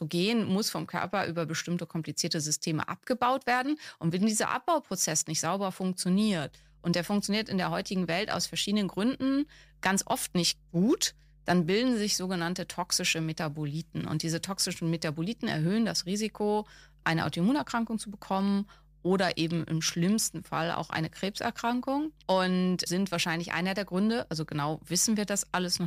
Östrogen muss vom Körper über bestimmte komplizierte Systeme abgebaut werden. Und wenn dieser Abbauprozess nicht sauber funktioniert, und der funktioniert in der heutigen Welt aus verschiedenen Gründen ganz oft nicht gut, dann bilden sich sogenannte toxische Metaboliten. Und diese toxischen Metaboliten erhöhen das Risiko, eine Autoimmunerkrankung zu bekommen oder eben im schlimmsten Fall auch eine Krebserkrankung und sind wahrscheinlich einer der Gründe, also genau wissen wir das alles noch